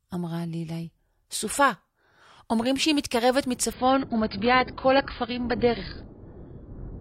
אמרה לילאי. סופה. אומרים שהיא מתקרבת מצפון ומטביעה את כל הכפרים בדרך.